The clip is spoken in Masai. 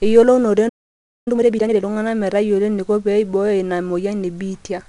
eyiolounoto entumoto ebiitia neret iltung'anak metayiolo eneiko pee eibooyo ina mweyian e biitia